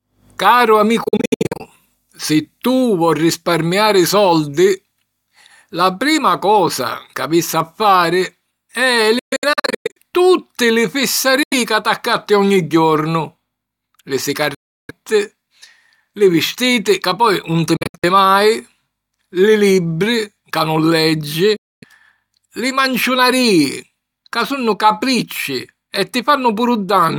Caru amicu miu si tu vo' rsiparmiari soldi, la prima cosa ca avissi a fari è eliminari tutti li fissarìi ca t'accatti ogni jornu: li sicarretti, li vistiti ca poi 'un ti metti mai, li libbri ca nun leggi, li manciunarìi ca sunnu capricci e ti fannu puru dannu.